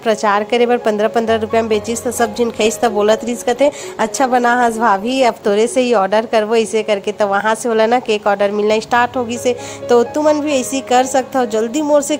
प्रचार करे पर पंद्रह पंद्रह रुपया में बेचिस तो सब जिन खेस तो बोलत रहीस कथे अच्छा बना हंस भाभी अब तोरे से ही ऑर्डर करवो ऐसे करके तो वहाँ से बोला ना केक ऑर्डर मिलना स्टार्ट होगी से तो तुमन भी ऐसी कर सकता हो जल्दी मोर से